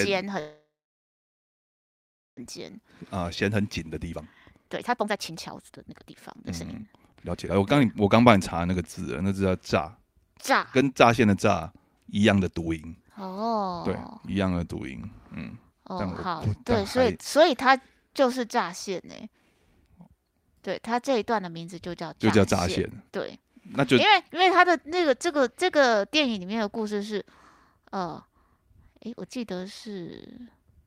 尖很尖。啊，弦很紧的地方。对，它绷在琴桥的那个地方的声音。了解，了解。我刚你我刚帮你查那个字，那字叫“炸”，炸跟炸线的“炸”一样的读音。哦，对，一样的读音，嗯，哦，好，对，所以，所以他就是炸线哎，对他这一段的名字就叫就叫炸线，对，那就因为因为他的那个这个这个电影里面的故事是，呃，诶，我记得是